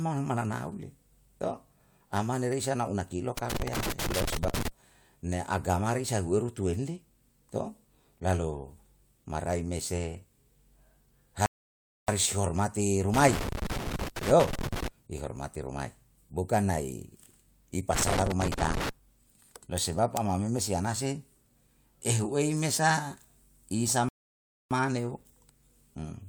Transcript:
mana naule amane risa nauna lokalo yai mo sebab ne agamari sagueru tuenle lalu marai mese harus si hormati rumai ni hormati rumai bukan nai i pasala rumai tau lo sebab amam me si anasi ehu ei me sa i samaleu